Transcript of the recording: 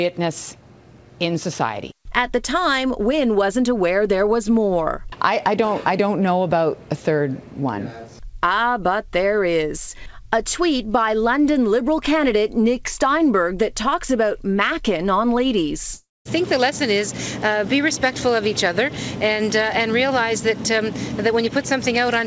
in society. At the time, Wynne wasn't aware there was more. I, I don't. I don't know about a third one. Ah, but there is. A tweet by London Liberal candidate Nick Steinberg that talks about macking on ladies. think the lesson is uh, be respectful of each other and uh, and realize that um, that when you put something out on